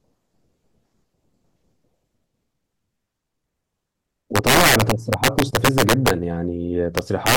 وطالع بتصريحات مستفزه جدا يعني تصريحات